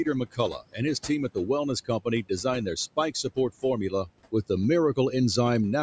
McCullough and his team at the Wellness Company designed their spike support formula with the miracle enzyme